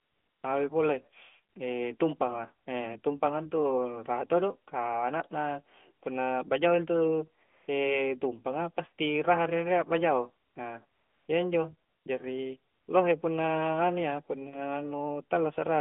apapi pole tumpanga tumpanga intu raha todo ka anak na punna akbajao intu tumpanga pasti raha ri erea akbajao iyanjo jari lohe punna anu iya punna anu tallasa raha